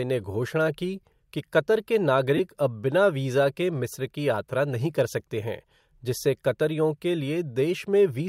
ने घोषणा की कि कतर के नागरिक अब बिना वीज़ा के मिस्र की यात्रा नहीं कर सकते हैं, जिससे कतरियों के लिए देश में वीज़ा